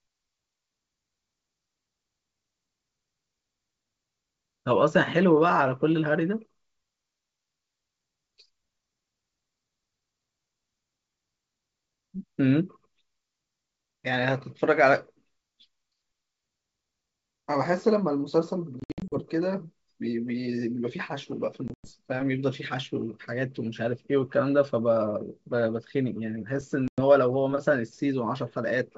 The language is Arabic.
هو اصلا حلو بقى على كل الهري ده امم يعني هتتفرج على انا بحس لما المسلسل بيكبر كده بي- بي- بيبقى فيه حشو بقى في النص فاهم يفضل فيه حشو وحاجات ومش عارف ايه والكلام ده فبتخنق يعني بحس ان هو لو هو مثلا السيزون 10 حلقات